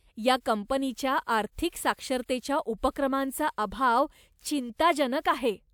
या कंपनीच्या आर्थिक साक्षरतेच्या उपक्रमांचा अभाव चिंताजनक आहे.